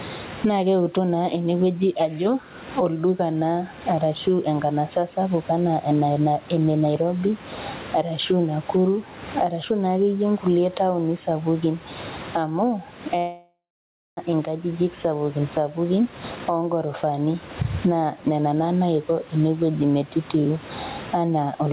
naa kenuta naa enewueji ajo, olduka naa arashu enkanasa sapuk anaa ene Nairobi, arashu Nakuru arashu naake iyie inkulie tauni sapukin, amu, inkajijik sapukin sapukin oo ngorofaani, naa nena naa naiko ene wueji metitiu anaa